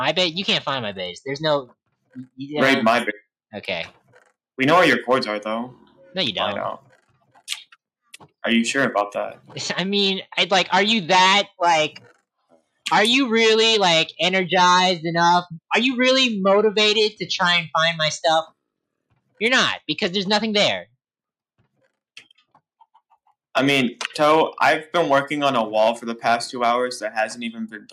my base. You can't find my base. There's no. You, you raid my base. Okay. We know where your cords are, though. No, you don't. I know. Are you sure about that? I mean, I'd like, are you that, like, are you really, like, energized enough? Are you really motivated to try and find my stuff? You're not, because there's nothing there. I mean, Toe, I've been working on a wall for the past two hours that hasn't even been